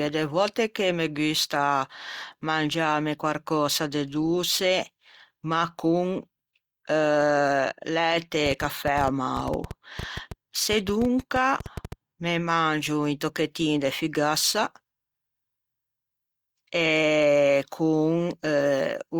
gh'é de vòtte che me gusta mangiâme quarcösa de doçe ma con læte e cafè amao, sedonca me mangio un tocchettin de fugassa con